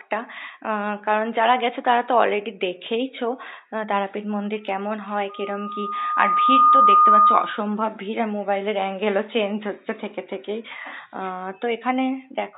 কারণ যারা গেছো তারা তো অলরেডি দেখেইছো তারাপীঠ মন্দির কেমন হয় কিরম কি আর ভিড় তো দেখতে পাচ্ছ অসম্ভব ভিড় আর মোবাইলের অ্যাঙ্গেলও চেঞ্জ হচ্ছে থেকে থেকেই তো এখানে দেখো